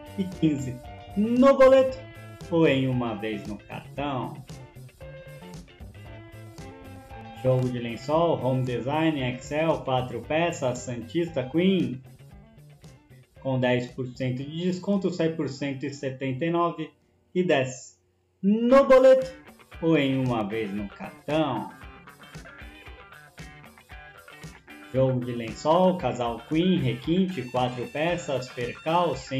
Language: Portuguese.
no boleto ou em Uma Vez no Cartão. Jogo de lençol, home design, Excel, quatro peças, Santista Queen. Com 10% de desconto, sai por 179 e 10 no boleto ou em uma vez no cartão. Jogo de lençol, casal Queen, requinte, quatro peças, percal,